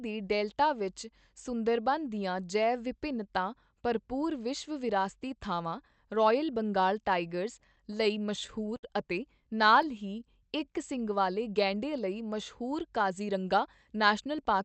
ਦੇ ਡੈਲਟਾ ਵਿੱਚ ਸੁੰਦਰਬਨ ਦੀਆਂ ਜੈਵ ਵਿਭਿੰਨਤਾ ਭਰਪੂਰ ਵਿਸ਼ਵ ਵਿਰਾਸਤੀ ਥਾਵਾਂ, ਰਾਇਲ ਬੰਗਾਲ ਟਾਈਗਰਸ ਲਈ ਮਸ਼ਹੂਰ ਅਤੇ ਨਾਲ ਹੀ ਇੱਕ ਸਿੰਙ ਵਾਲੇ ਗੈਂਡੇ ਲਈ ਮਸ਼ਹੂਰ ਕਾਜ਼ੀਰੰਗਾ ਨੈਸ਼ਨਲ ਪਾਰਕ